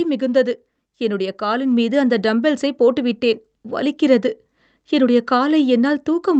வலிமிகுந்தது. என்னுடைய காலின்மீது அந்த டம்பெல்ஸைப் போட்டு விட்டேன். வலிக்கிறது. என்னுடைய காலை என்னால் தூக்க